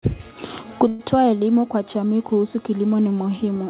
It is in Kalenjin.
Kutoa elimu kwa jamii kuhusu kilimo ni muhimu.